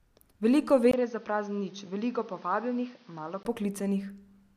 Veliko vere za prazen nič, veliko povabljenih, malo poklicanih.